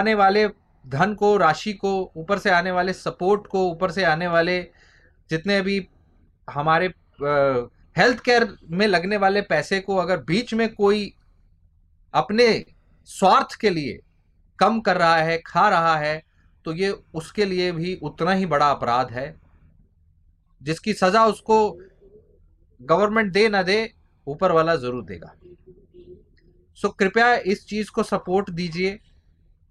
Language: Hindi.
आने वाले धन को राशि को ऊपर से आने वाले सपोर्ट को ऊपर से आने वाले जितने भी हमारे हेल्थ केयर में लगने वाले पैसे को अगर बीच में कोई अपने स्वार्थ के लिए कम कर रहा है खा रहा है तो ये उसके लिए भी उतना ही बड़ा अपराध है जिसकी सज़ा उसको गवर्नमेंट दे ना दे ऊपर वाला ज़रूर देगा सो कृपया इस चीज़ को सपोर्ट दीजिए